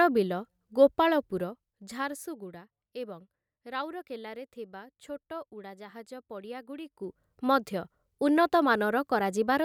ବଡ଼ବିଲ, ଗୋପାଳପୁର, ଝାରସୁଗୁଡ଼ା ଏବଂ ରାଉରକେଲାରେ ଥିବା ଛୋଟ ଉଡ଼ାଜାହାଜ ପଡ଼ିଆଗୁଡ଼ିକୁ ମଧ୍ୟ ଉନ୍ନତମାନର କରାଯିବାର